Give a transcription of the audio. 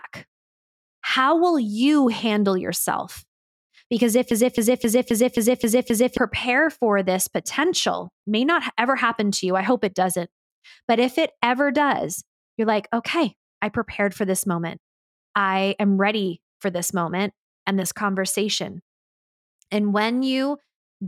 How will you handle yourself? Because if prepare for this potential, may not ever happen to you. I hope it doesn't. But if it ever does, you're like, okay, I prepared for this moment. I am ready for this moment and this conversation. And when you